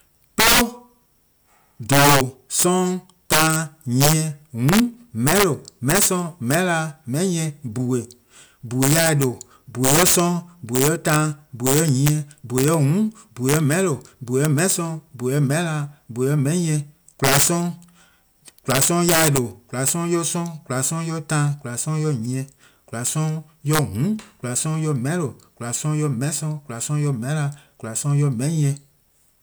'Plo o, :dhoo:, 'sororn', taan, nyieh, :mm', :meheh'lo:, :meheh' 'sorn, :meheh' nyieh, :bhue', :bhue' 'yor-eh :due', :bhue' 'yor 'sororn', :bhue' 'yor taan, :bhue' 'yor :mm', :bhue' 'yor :meheh'lo:, :bhue' 'yor :meheh' 'sorn, :bhue' 'yor :meheh'na, :bhue' 'yor :meheh' nyieh, :kwlaa 'sororn' ,:kwaa 'sororn' 'yor-eh :due'. :kwlaa 'sororn 'yor 'sororn', :kwlaa 'sororn 'yor taan, :kwlaa 'sororn 'yor nyieh, :kwlaa 'sororn ':mm', :kwlaa 'sororn 'yor :meheh'lo:, :kwlaa 'sororn 'yor :meheh' 'sorn, :kwlaa 'sororn 'yor :meheh'na, :kwlaa 'sororn 'yor :meheh'nyieh